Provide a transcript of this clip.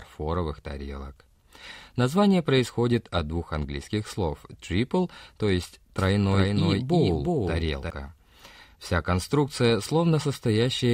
фарфоровых тарелок. Название происходит от двух английских слов «triple», то есть «тройной», и «bowl» – «тарелка». Вся конструкция, словно состоящая